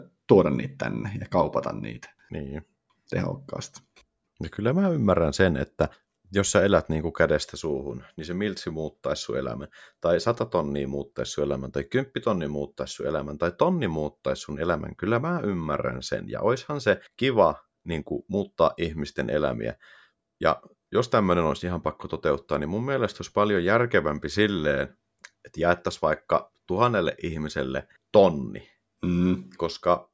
tuoda niitä tänne ja kaupata niitä. Niin tehokkaasti. Ja kyllä mä ymmärrän sen, että jos sä elät niin kuin kädestä suuhun, niin se miltsi muuttaisi sun elämän, tai sata tonnia muuttaisi sun elämän, tai kymppitonni muuttaisi sun elämän, tai tonni muuttaisi sun elämän, kyllä mä ymmärrän sen. Ja oishan se kiva niin kuin, muuttaa ihmisten elämiä. Ja jos tämmöinen olisi ihan pakko toteuttaa, niin mun mielestä olisi paljon järkevämpi silleen, että jaettaisiin vaikka tuhannelle ihmiselle tonni, mm. koska